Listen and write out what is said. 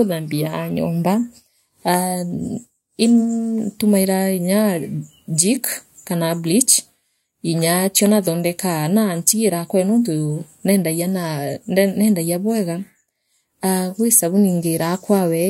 kuthambia nyomba aah nn intumaira inya jik kana bleach inyachio naathndekaa na achigiraa kwawe nontu naa neendagia bwega aa gwi sabuni ngiraa kwawe